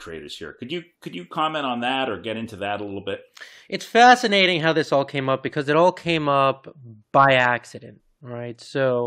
arbitrators here. Could you could you comment on that or get into that a little bit? It's fascinating how this all came up because it all came up by accident, right? So